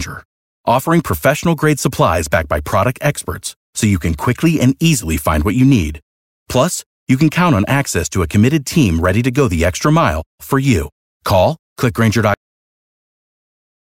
offering professional grade supplies backed by product experts so you can quickly and easily find what you need. Plus, you can count on access to a committed team ready to go the extra mile for you. Call, clickgrainger.com,